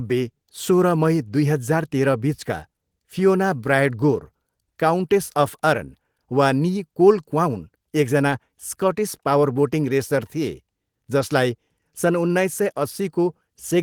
सोह्र मई, दुई हजार तेह्रबिचका Fiona Bryde Gore, countess of Arran वा नी कोलक्वाउन एकजना स्कटिस पावरबोटिङ रेसर थिए जसलाई सन् उन्नाइस सय अस्सीको